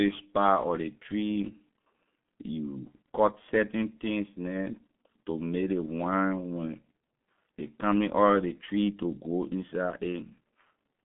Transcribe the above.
part of ley tree you cut certain things neh to may ley wine when a coming out lor ley tree to go inside a